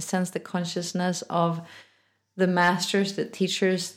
sense the consciousness of the masters, the teachers